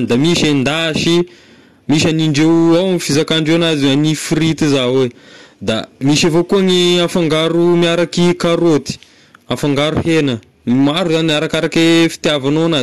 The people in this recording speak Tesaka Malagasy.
da misy endasy misy any indreo ao fizakandreo anazy a ny frity zao eh, da misy avao koa ny afangaro miaraky karaoty afangaro hena, maro zagny arakaraky fitiavagnao anazy